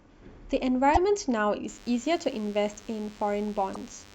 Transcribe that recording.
the environment now is easier to invest in foreign bonds